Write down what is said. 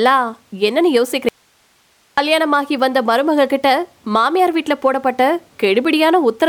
இதெல்லாம் என்னன்னு யோசிக்கிறீங்களா கல்யாணமாகி வந்த மருமக கிட்ட மாமியார் வீட்டில் போடப்பட்ட கெடுபிடியான